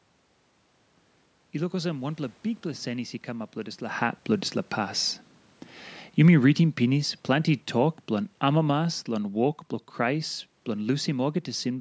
Y luego se pla big plesenis y cama blodis la hat des la pas. Yumi ritim pinis, planti talk, blon amamas, blon walk, blon Krais, blon lucy morga to sin